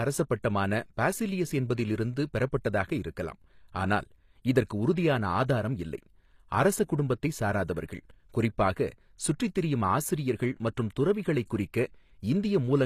அரச பட்டமான பாஸிலியஸ் என்பதிலிருந்து பெறப்பட்டதாக இருக்கலாம் ஆனால் இதற்கு உறுதியான ஆதாரம் இல்லை அரசக் குடும்பத்தைச் சாராதவர்கள் குறிப்பாகச், சுற்றித் திரியும் ஆசிரியர்கள் மற்றும் துறவிகளைக் குறிக்க இந்திய